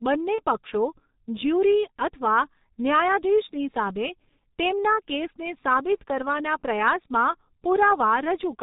બંને પક્ષો જ્યુરી અથવા ન્યાયાધીશની સામે તેમના કેસને સાબિત કરવાના પ્રયાસમાં પુરાવા રજૂ